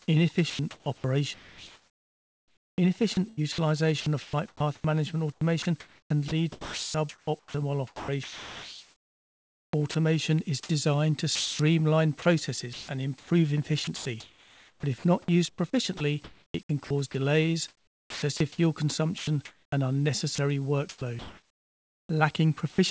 Inefficient operations. Inefficient utilization of flight path management automation can lead to suboptimal operations. Automation is designed to streamline processes and improve efficiency, but if not used proficiently, it can cause delays, excessive fuel consumption, and unnecessary workload. Lacking proficiency